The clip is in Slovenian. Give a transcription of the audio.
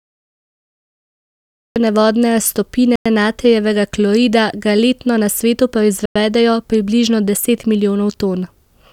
vodne raztopine natrijevega klorida ga letno na svetu proizvedejo približno deset milijonov ton.